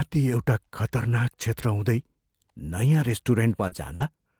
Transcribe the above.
राती एउटा खतरनाक क्षेत्र हुँदै नयाँ रेस्टुरेन्टमा जाँदा